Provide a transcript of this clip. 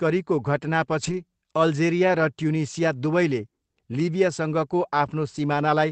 तस्करीको घटनापछि अल्जेरिया र ट्युनिसिया दुवैले लिबियासँगको आफ्नो सिमानालाई